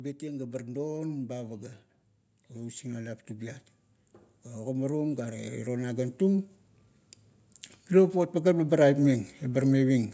betieng gabar non ba paga. O using nualap tubiat. ogamarung gare, iro nagantung, miro papot pagap labaraipmeng ebar meving,